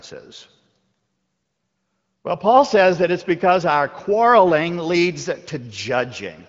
preferences? Well, Paul says that it's because our quarreling leads to judging.